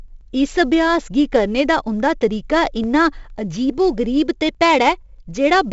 इस अभ्यास गी करने दा उं'दा तरीका इन्ना अजीबो गरीब ते भैड़ा ऐ जेह्ड़ा